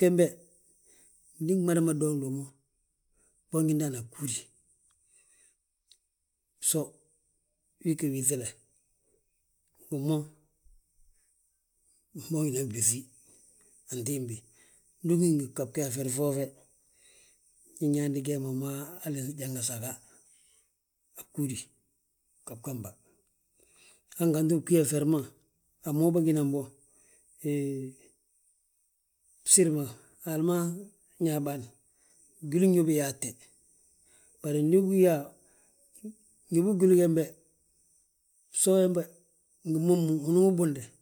gembe ndi gmada mo dooŋli mo gboonji ndaani a bgúudi. Bso wii ggi wii ŧile, mbo mo, mo gínan blúŧi. Antimbi ndu ugí ngi ghab ge a feri foo fe, inyaande gee ma gmaa hali mada saga a bgúudi, ghab gamba. Hanga ugí yaa feri ma a mo bâginan bo, hee bsiri ma Haali ma ñaa bâan, gwili gñóbe yaatte. Bari ndu ugi yaa, ñóbi gwili gembe, bso wembe ngi momu unan wi bunde